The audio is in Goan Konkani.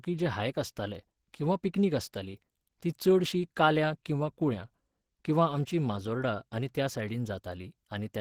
जे हायक आसताले, किंवा पिकनिक आसताली, ती चडशी काल्यां किंवा कुळ्यां, किंवा आमची माजोर्डा आनी त्यासायडीन जाताली आनी